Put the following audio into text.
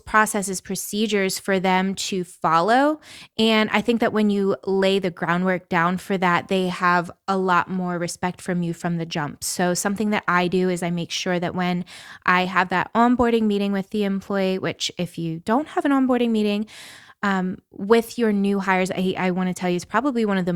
processes, procedures for them to follow. And I think that when you lay the groundwork down for that, they have a lot more respect from you from the jump. So, something that I do is I make sure that when I have that onboarding meeting with the employee, which if you don't have an onboarding meeting, um, with your new hires, I, I want to tell you it's probably one of the